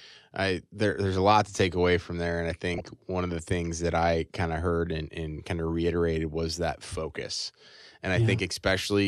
I there, there's a lot to take away from there, and I think one of the things that I kind of heard and, and kind of reiterated was that focus. And I yeah. think especially,